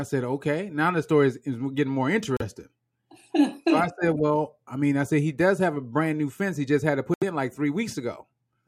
said, okay. Now the story is, is getting more interesting. so I said, well, I mean, I said he does have a brand new fence. He just had to put in like three weeks ago.